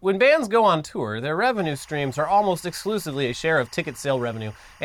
when bands go on tour, their revenue streams are almost exclusively a share of ticket sale revenue